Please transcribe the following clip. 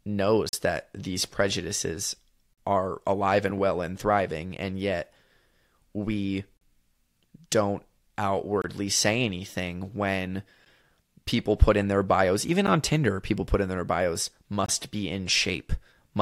knows that these prejudices are alive and well and thriving, and yet we don't outwardly say anything when people put in their bios, even on Tinder, people put in their bios, must be in shape,